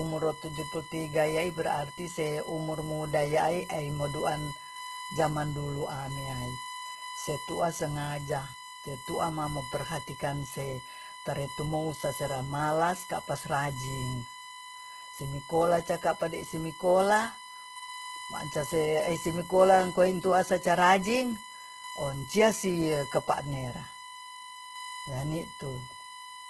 umuro tujuhpuluh tiga yai berarti se umur muda ya'ai ai moduan jaman dulu ameyai setu'a sengaja setu'a mamo perhatikan se tare tumou sasera malas ka'pas rajing simikola cakapade simikola maancaseisimikola koingtu'a saca rajing onciassi kepa'nera yani'tu